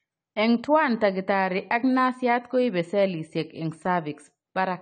Eng' twan takitari ak nasiat koibe cellisiek eng' cervix barak